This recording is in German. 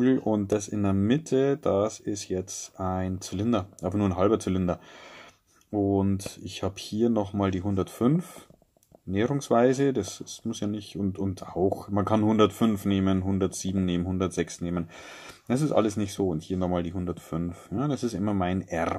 Und das in der Mitte, das ist jetzt ein Zylinder, aber nur ein halber Zylinder. Und ich habe hier nochmal die 105 näherungsweise. Das, das, muss ja nicht und, und auch, man kann 105 nehmen, 107 nehmen, 106 nehmen. Das ist alles nicht so. Und hier nochmal die 105. Ja, das ist immer mein R,